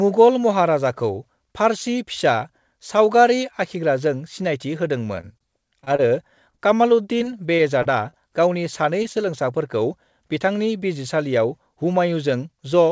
मुगल महाराजाखौ फ़ारसी फिसा सावगारि आखिग्राजों सिनायथि होदों मोन, आरो कमालुद्दीन बेहज़ादआ गावनि सानै सोलोंसाफोरखौ बिथांनि बिजिरसालियाव हुमायूँजों ज'